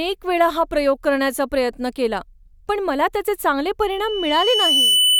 अनेक वेळा हा प्रयोग करण्याचा प्रयत्न केला पण मला त्याचे चांगले परिणाम मिळाले नाहीत.